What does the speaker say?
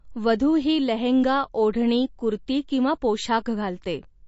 वधू ही लहंगा, ओढणी, कुर्ती किंवा पोशाख घालते.